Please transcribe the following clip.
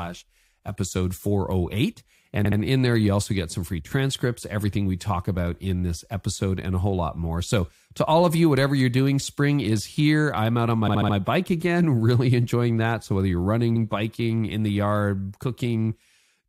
slash episode 408 and in there, you also get some free transcripts, everything we talk about in this episode, and a whole lot more. So, to all of you, whatever you're doing, spring is here. I'm out on my bike again, really enjoying that. So, whether you're running, biking, in the yard, cooking,